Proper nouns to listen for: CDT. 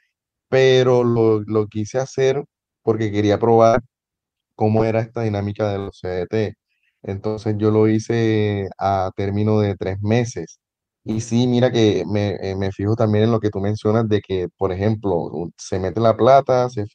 pero lo, lo quise hacer porque quería probar cómo era esta dinámica de los CDT. Entonces yo lo hice a término de tres meses. Y sí, mira que me, eh, me fijo también en lo que tú mencionas de que, por ejemplo, u- se mete la plata, se